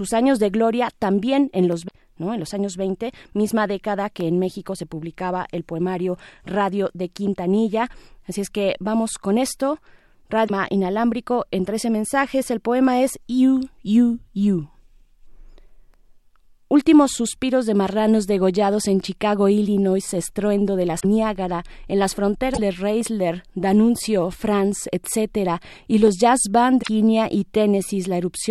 sus años de gloria también en los en los años 20, misma década que en México se publicaba el poemario Radio de Quintanilla. Así es que vamos con esto. Radio, poema inalámbrico en 13 mensajes. El poema es You, You, You. Últimos suspiros de marranos degollados en Chicago, Illinois, estruendo de las Niágara en las fronteras Chrysler, Reisler, Danuncio, France, etc., y los jazz band Virginia y Tennessee, la erupción